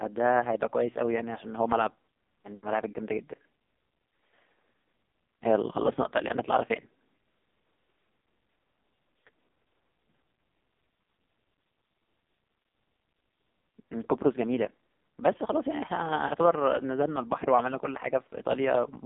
هيبقى كويس قوي يعني عشان هو ملعب من الملاعب الجامده جدا يلا خلصنا ايطاليا هنطلع على فين م، قبرص جميله بس خلاص يعني احنا يعتبر نزلنا البحر وعملنا كل حاجه في ايطاليا